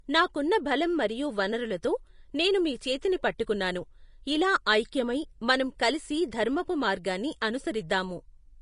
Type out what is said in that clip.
నాకున్న బలం మరియు వనరులతో, నేను మీ చేతిని పట్టుకున్నాను, ఇలా ఐక్యమై, మనం కలిసి ధర్మపు మార్గాన్ని అనుసరిద్దాము.